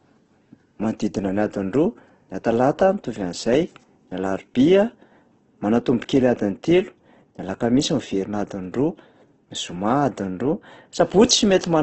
manodidina ny adiny roa, ny atalata mitovy an'zay, ny alarobia manatombo kely adiny telo, ny alakamisy miverina adiny roa, ny zoma adiny roa, sabotsy mety